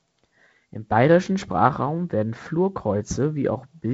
Im bairischen Sprachraum werden Flurkreuze, wie auch